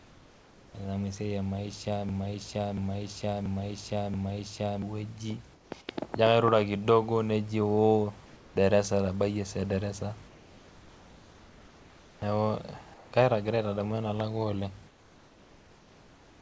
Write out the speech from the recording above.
aitadamu esiai e maisha tinewueji ijo ake airura kidogo neji woo derasa etabayie esaa ederasa niaku ke kagira aitadamu enelakua oleng